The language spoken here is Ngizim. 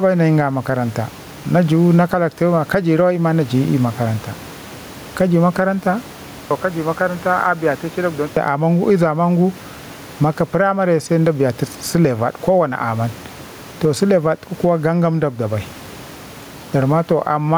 bai nan nayinga ii makaranta, na ju na kalaktuga ma ka ji rawan? ii ma na ji makaranta, ka ji makaranta a biyate ii dakwdau nin tai, ammangu ii zamangu primary se da biyatu sule vaɗ ko wana aman. Toh sule vaɗ tuku gangam dakwda bai da ramma toh amma